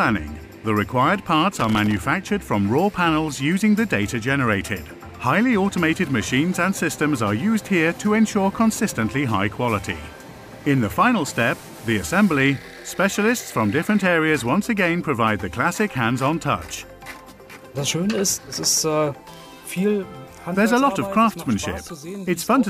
planning, the required parts are manufactured from raw panels using the data generated. Highly automated machines and systems are used here to ensure consistently high quality. In the final step, the assembly, specialists from different areas once again provide the classic hands-on touch. Äh, There's a lot of craftsmanship. It's fun to